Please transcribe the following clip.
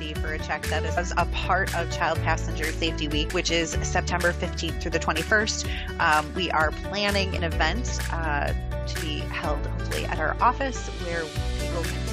for a check. That is as a part of Child Passenger Safety Week, which is September 15th through the 21st, um, we are planning an event uh, to be held hopefully at our office where people can